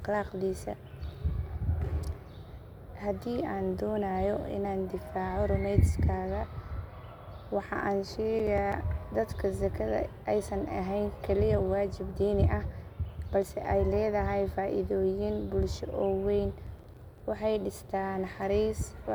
aqlaqdiisa hadii aan donayo inaan difaco rumeyskaga wxa aan uu shega dadka zakada aaysan aheyn kaliya wajib diini ah balse aay ledahay faidoyin bulsho oo weyn waxey dista naxariis